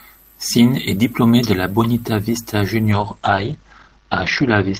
Sean est diplômé de la Bonita Vista Junior High à Chula